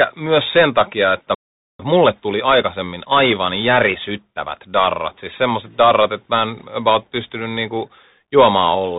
myös sen takia, että mulle tuli aikaisemmin aivan järisyttävät darrat. Siis semmoiset darrat, että mä en about pystynyt niinku juomaan